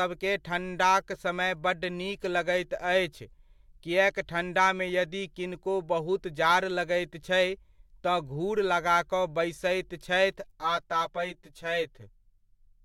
ठण्डाक समय बड्ड नीक लगैत अछि, किएक ठण्डामे यदि किनको बहुत जाड़ लगैत छै, तँ घूर लगा कऽ बैसैत छथि आ तापैत छथि।